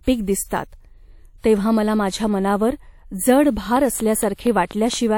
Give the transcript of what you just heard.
नापीक दिसतात तेव्हा मला माझ्या मनावर जड भार असल्यासारखे वाटल्याशिवाय